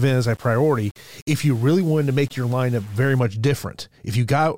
event is a priority, if you really wanted to make your lineup very much different, if you got